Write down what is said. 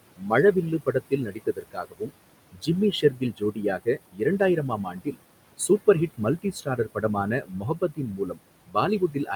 மழவில்லு படத்தில் நடித்ததற்காகவும், ஜிம்மி ஷெர்கில் ஜோடியாக இரண்டாயிரமாம் ஆண்டில் சூப்பர் ஹிட் மல்டி ஸ்டாரர் படமான மொஹப்பதீன் மூலம் பாலிவுட்டில்